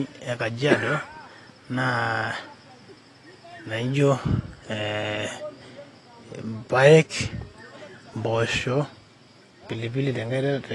e kajiado naa ijo ee irpaek, mboosho, pilipili